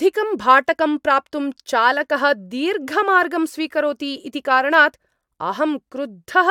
अधिकं भाटकं प्राप्तुं चालकः दीर्घमार्गं स्वीकरोति इति कारणात् अहं क्रुद्धः